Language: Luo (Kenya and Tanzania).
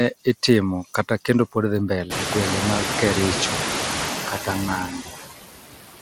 itimo kata kendo pod dhi mbele gwenge mag Kericho kata Nandi.